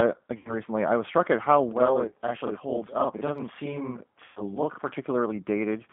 uh, again recently, I was struck at how well it actually holds up. It doesn't seem to look particularly dated.